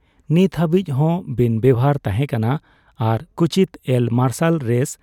ᱱᱤᱛ ᱦᱟᱹᱵᱤᱡᱽᱦᱚᱸ ᱵᱤᱱᱼᱵᱮᱣᱦᱟᱨ ᱛᱟᱦᱮᱸ ᱠᱟᱱᱟ ᱟᱨ ᱠᱩᱪᱤᱛᱼᱮᱞ ' ᱢᱟᱨᱥᱟᱞ ᱨᱮᱥ'